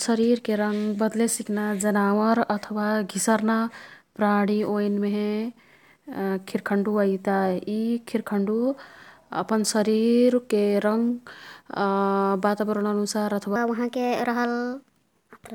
शरिरके रंग बद्ले सिक्ना जनावर अथवा घिसर्ना प्राणी ओईनमेहे खिर्खुन्डु अईता। यी खिर्खुन्डु अपन शरीरके रंग वातावरण अनुसार अथवा वहाँके रहल